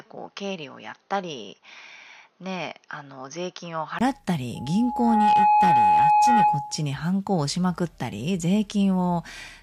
こう経理をやったりねあの税金を払ったり銀行に行ったりあっちにこっちにハンコを押しまくったり税金を